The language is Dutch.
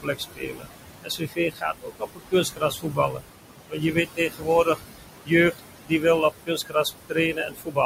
complex spelen. SVV gaat ook op een kunstgras voetballen. Want je weet tegenwoordig, jeugd die wil op kunstgras trainen en voetballen.